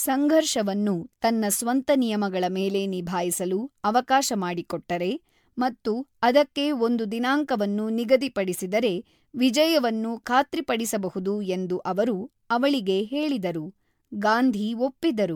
ಸಂಘರ್ಷವನ್ನು ತನ್ನ ಸ್ವಂತ ನಿಯಮಗಳ ಮೇಲೆ ನಿಭಾಯಿಸಲು ಅವಕಾಶ ಮಾಡಿಕೊಟ್ಟರೆ ಮತ್ತು ಅದಕ್ಕೆ ಒಂದು ದಿನಾಂಕವನ್ನು ನಿಗದಿಪಡಿಸಿದರೆ ವಿಜಯವನ್ನು ಖಾತ್ರಿಪಡಿಸಬಹುದು ಎಂದು ಅವರು ಅವಳಿಗೆ ಹೇಳಿದರು; ಗಾಂಧಿ ಒಪ್ಪಿದರು.